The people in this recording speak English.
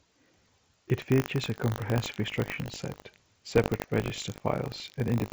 It features a comprehensive instruction set, separate register files and